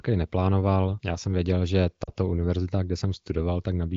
hokej neplánoval. Já jsem věděl, že protože tato univerzita, kde jsem studoval, tak